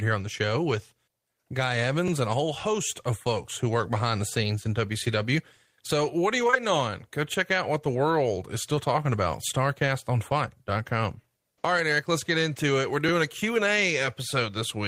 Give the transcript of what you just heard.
here on the show with Guy Evans and a whole host of folks who work behind the scenes in WCW. So what are you waiting on? Go check out what the world is still talking about. Starcastonfight.com. All right, Eric, let's get into it. We're doing a Q&A episode this